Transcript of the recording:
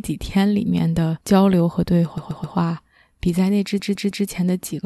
几天里面的交流和对话，比在那之前的几个